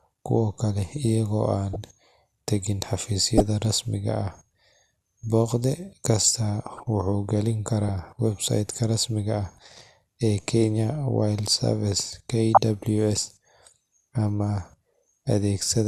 kuwo kale iyago an tegin xafisyada rasmiga ah, boqde kista wuxuu gelin karaa websaitka rasmiga ah ee Kenya wildlife service KWS ama ,adeegsadaha